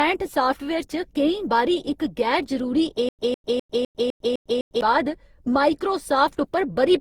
पैंठ साफ्टवेयर च केईं बारी इक गैर जरूरी बाद माइक्रोसाफ्ट उप्पर ब'री